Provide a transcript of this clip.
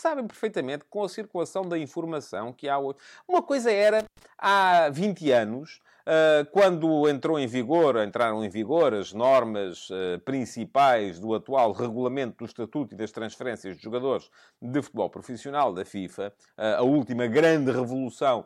sabem perfeitamente com a circulação da informação que há hoje. Uma coisa era, há 20 anos, ah, quando entrou em vigor, entraram em vigor as normas ah, principais do atual regulamento do estatuto e das transferências de jogadores de futebol profissional da FIFA, ah, a última grande revolução